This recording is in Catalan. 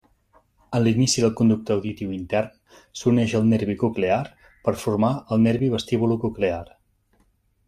En l'inici del conducte auditiu intern, s'uneix al nervi coclear per formar el nervi vestibulococlear.